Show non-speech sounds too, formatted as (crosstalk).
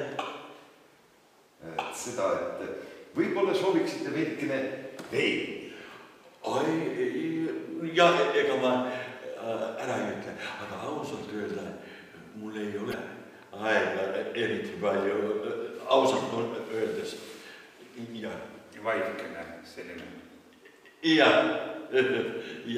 et seda, et võib-olla sooviksite veidikene veini. ai, ja ega ma äh, ära ei ütle, aga ausalt öelda mul ei ole aega eriti palju, äh, ausalt öeldes. jah. vaidukene selline. jah (laughs)